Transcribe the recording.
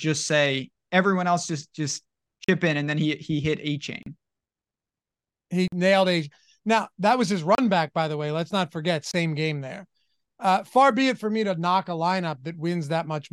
just say everyone else just just chip in, and then he he hit Achane. He nailed a. Now that was his run back, by the way. Let's not forget, same game there. Uh, far be it for me to knock a lineup that wins that much